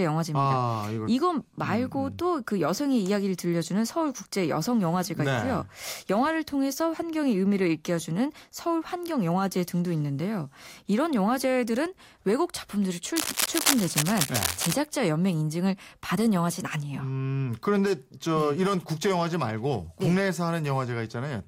영화제입니다. 아, 이걸... 이건 음, 말고 음. 또그 여성의 이야기를 들려주는 서울 국제 여성 영화제가 네. 있고요. 영화를 통해서 환경의 의미를 일깨워주는 서울 환경 영화제 등도 있는데요. 이런 영화제들은 외국 작품들이 출, 품되지만 네. 제작자 연맹 인증을 받은 영화제는 아니에요. 음, 그런데 저 네. 이런 국제 영화제 말고 네. 국내에서 하는 영화제가 있잖아요.